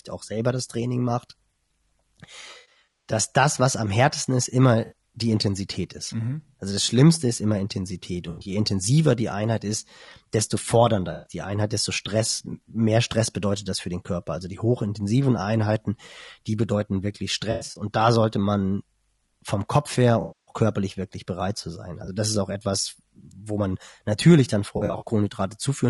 euch auch selber das Training macht dass das, was am härtesten ist, immer die Intensität ist. Mhm. Also das Schlimmste ist immer Intensität. Und je intensiver die Einheit ist, desto fordernder die Einheit, desto Stress, mehr Stress bedeutet das für den Körper. Also die hochintensiven Einheiten, die bedeuten wirklich Stress und da sollte man vom Kopf her körperlich wirklich bereit zu sein. Also das ist auch etwas, wo man natürlich dann vorher auch Kohlenhydrate zuführen